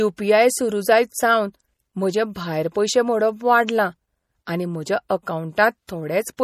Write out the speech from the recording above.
You. P. I. सुरू जायतसावन म्हजें भायर पयशे मोडप वाडलां आनी म्हज्या अकावंटांत थोडेच